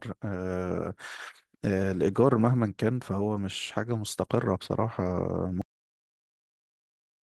آه آه الإيجار مهما كان فهو مش حاجة مستقرة بصراحة